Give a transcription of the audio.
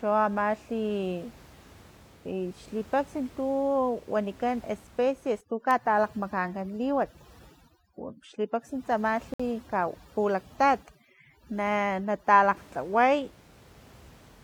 Cho amalhi i xlipakx tu wanikan especies tu katalakgmakankan liwat xli pax tsamalhi kau pulaktat na- na talakglhaway